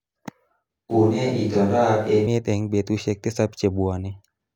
unee itondoab emet eng betusiek tisab chebwone